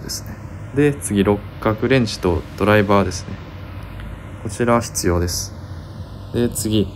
ですねで次六角レンチとドライバーですねこちらは必要ですで次